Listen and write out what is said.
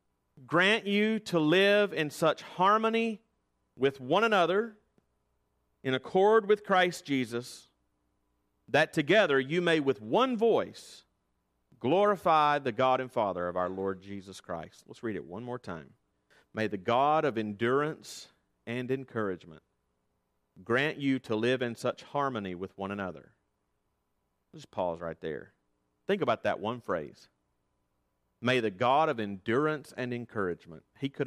grant you to live in such harmony with one another in accord with Christ Jesus, that together you may with one voice glorify the God and Father of our Lord Jesus Christ. Let's read it one more time. May the God of endurance and encouragement grant you to live in such harmony with one another. Just pause right there. Think about that one phrase. May the God of endurance and encouragement. He could